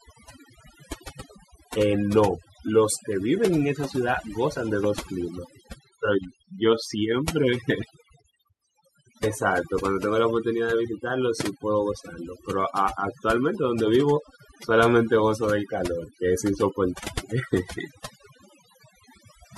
Eh, no, los que viven en esa ciudad gozan de dos climas, pero yo siempre, Exacto, cuando tengo la oportunidad de visitarlo, sí puedo gozarlo, pero a- actualmente donde vivo solamente gozo del calor, que es insoportable.